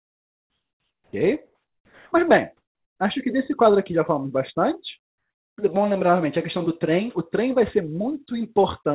ok? Mas bem, acho que desse quadro aqui já falamos bastante. Bom lembrar novamente a questão do trem. O trem vai ser muito importante,